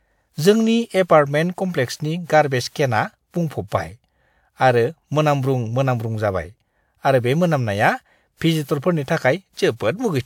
जोंनि एपार्टमेन्ट कम्प्लेक्सनि गार्बेज केनआ बुंफब्बाय आरो मोनामब्रुं-मोनाब्रुं जाबाय आरो बे मोनामनाया भिजिटरफोरनि थाखाय जोबोद